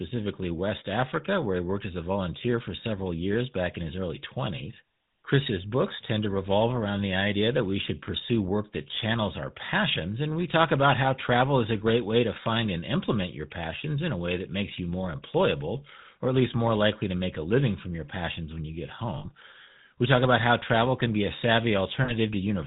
specifically West Africa, where he worked as a volunteer for several years back in his early 20s. Chris's books tend to revolve around the idea that we should pursue work that channels our passions, and we talk about how travel is a great way to find and implement your passions in a way that makes you more employable, or at least more likely to make a living from your passions when you get home. We talk about how travel can be a savvy alternative to